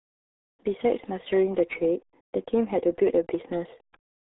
besides mastering the trade the team had to build a business